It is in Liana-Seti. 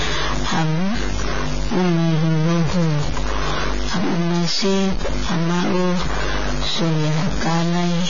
am unai lolohok. Am unai sef, amaun sul ya hakalai